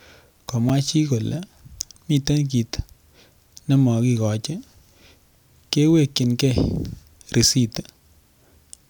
komwa chi kole miten kiit nemakikoch kewekchingei risit